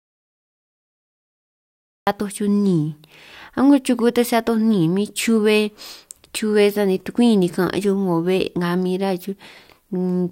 atoj chuj níin, a'ngo chuku nitaj si atoj níin min chubbe chube sani tukwin nikanj chuj 'ngo be' nga min rá chuj,